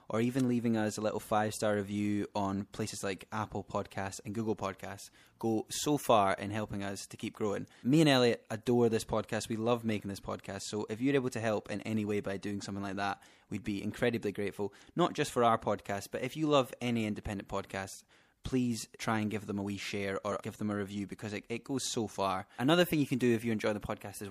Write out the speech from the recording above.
or even leaving us a little five star review on places like Apple Podcasts and Google Podcasts go so far in helping us to keep growing. Me and Elliot adore this podcast. We love making this podcast. So if you're able to help in any way by doing something like that, we'd be incredibly grateful, not just for our podcast, but if you love any independent podcast please try and give them a wee share or give them a review because it, it goes so far. Another thing you can do if you enjoy the podcast as